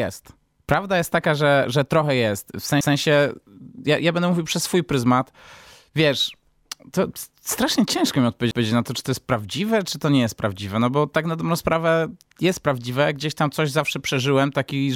jest. Prawda jest taka, że, że trochę jest. W sensie, ja, ja będę mówił przez swój pryzmat, wiesz to strasznie ciężko mi odpowiedzieć na to, czy to jest prawdziwe, czy to nie jest prawdziwe. No bo tak na dobrą sprawę jest prawdziwe. Gdzieś tam coś zawsze przeżyłem, taki,